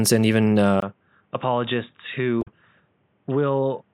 and even uh, apologists who will